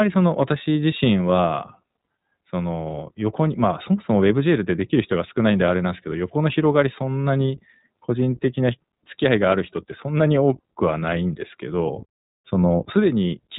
りその私自身は、その横に、まあそもそも WebGL でできる人が少ないんであれなんですけど、横の広がりそんなに個人的な付き合いがある人ってそんなに多くはないんですけど、そのすでに聞